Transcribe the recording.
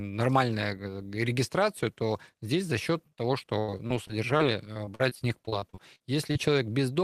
нормальную э, регистрацию, то здесь за счет того, что ну, содержали, э, брать с них плату. Если человек бездомный,